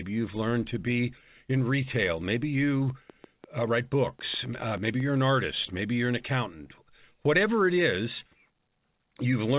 you've learned to be in retail. Maybe you uh, write books. Uh, maybe you're an artist. Maybe you're an accountant. Whatever it is, you've